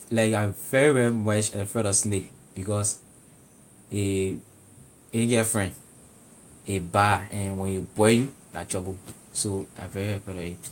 like I'm very very much afraid of snake because ehn get friend a bad and when a bite you la trouble so I very afraid of it